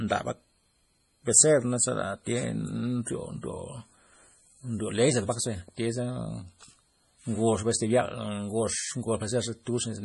nda vakmen bezerna zera tya nryo- nryo, nryo lex lad vakza, tyaza ngoxa thi bes yal ngox ngo' bezer ze tuxni ze